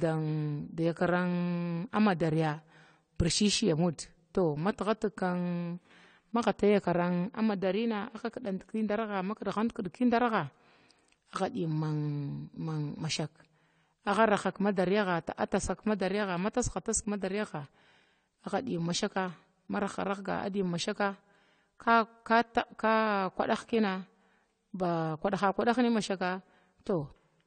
yakara madari bircici amuda, to matigatig agga tayakara madarina agga kida kidgant kid kindaraha agga rahant madariyaga agga tasant madariga ma tasgatasg madariyaga adiyim mashaka ka kudah kina ba kuda kudah nin ma shaka, to